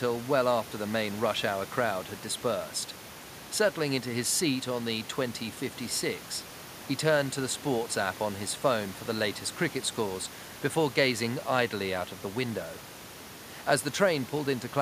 well after the main rush hour crowd had dispersed. Settling into his seat on the 2056, he turned to the sports app on his phone for the latest cricket scores before gazing idly out of the window. As the train pulled into